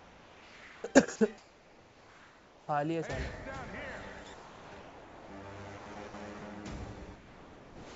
miss खाली है